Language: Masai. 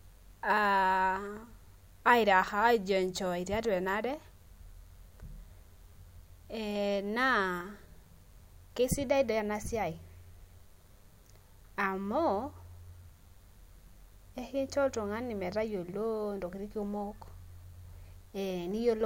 ai raha aijienjoy tiatua ena are naa kisidai doii ena siai amu kincho oltung'ani tayiolo intokitin kumok nitum